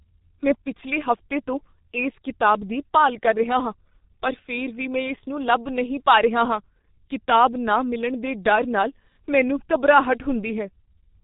ਮੈਂ ਪਿਛਲੇ ਹਫ਼ਤੇ ਤੋਂ ਇਸ ਕਿਤਾਬ ਦੀ ਭਾਲ ਕਰ ਰਿਹਾ ਹਾਂ ਪਰ ਫਿਰ ਵੀ ਮੈਂ ਇਸ ਨੂੰ ਲੱਭ ਨਹੀਂ ਪਾ ਰਿਹਾ ਹਾਂ। ਕਿਤਾਬ ਨਾ ਮਿਲਣ ਦੇ ਡਰ ਨਾਲ ਮੈਨੂੰ ਘਬਰਾਹਟ ਹੁੰਦੀ ਹੈ।